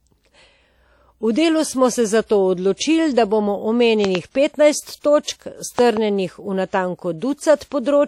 Na Delu smo se zato odločili, da bomo omenjenih petnajst točk, strnjenih v natanko ducat področij,